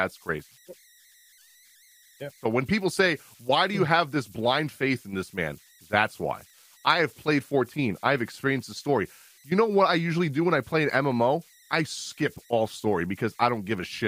That's crazy. Yeah. So when people say, "Why do you mm. have this blind faith in this man?" That's why. I have played 14. I've experienced the story. You know what I usually do when I play an MMO? I skip all story because I don't give a shit